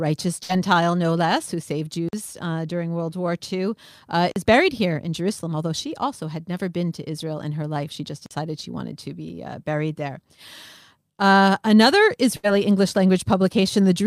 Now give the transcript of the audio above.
righteous Gentile no less, who saved Jews uh, during World War II, uh, is buried here in Jerusalem, although she also had never been to Israel in her life. She just decided she wanted to be uh, buried there. Uh, another Israeli English language publication, the